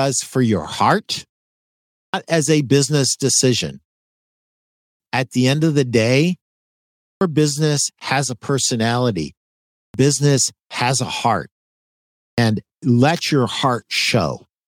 does for your heart not as a business decision. at the end of the day, your business has a personality. business has a heart and let your heart show.